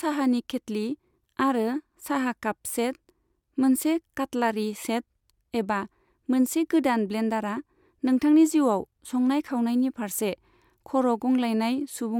साहानि खेथ्लि आरो साहा काप सेट, मोनसे खाटलारि सेट, एबा मोनसे गोदान ब्लेन्दारा नोंथांनि जिउआव संनाय खावनायनि फारसे खर' गंग्लायनाय सुबुंनि